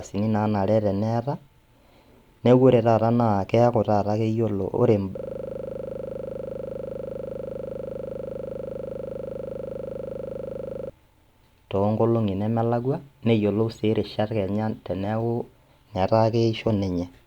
naanare teneeta. Neaku ore taata naa keaku tata keyiolo ore, toonkolong'i nemelakua neyiolou sii rishat kenya teneaku netaa keisho ninye.